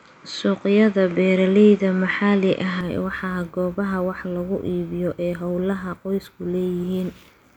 Suuqyada beeralayda maxaliga ahi waa goobaha wax lagu iibiyo ee hawlaha qoysku leeyihiin.